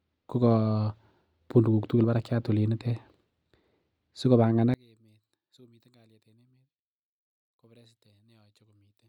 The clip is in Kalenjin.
ko kabun tuguk tugul bakakiat oliinitet, sikobanga nak emeet, sikomitan kaliet en Emmet ih ko president